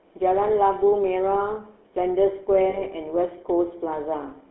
Jalan Labu Merah Flanders Square and West Coast Plaza